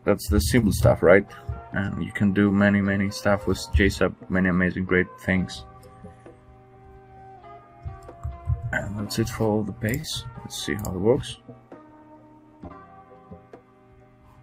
that's the simple stuff right and you can do many many stuff with GSAP, many amazing great things and that's it for the base let's see how it works